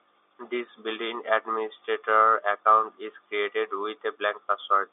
This built-in administrator account is created with a blank password.